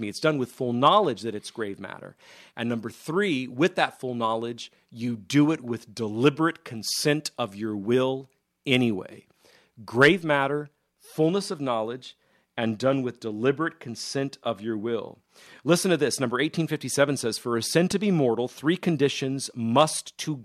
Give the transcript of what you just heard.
me, it's done with full knowledge that it's grave matter. And number three, with that full knowledge, you do it with deliberate consent of your will anyway. Grave matter, fullness of knowledge, and done with deliberate consent of your will. Listen to this. Number 1857 says, For a sin to be mortal, three conditions must